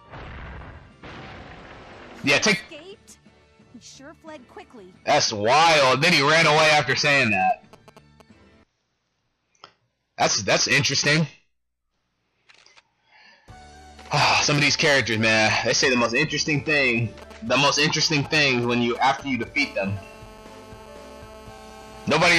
Yeah, take. Escaped. He sure fled quickly. That's wild. Then he ran away after saying that. That's that's interesting. some of these characters, man, they say the most interesting thing, the most interesting things when you after you defeat them. Nobody